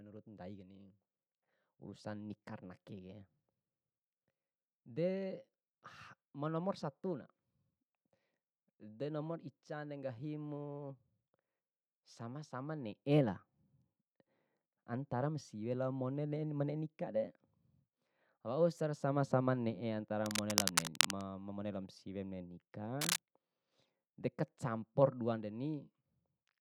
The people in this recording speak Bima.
menurut ndaini, urusan nikar nakereni. eh mano satu na, deh nomar icana nggahimu sama sama ne'e na antara ma siwe laoma mone ma ne'e nikare, waura sama sama ne'e antara ma mone lao ma siwe ma ne'e nika, de kacampor duandeni,